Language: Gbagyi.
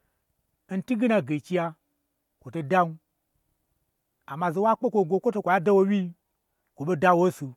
N twuge na gachiya kwoto dan, amma zan wa kpe kwo gwo, kwoto kwa da won wyii, kwo ɓo da wo nsu.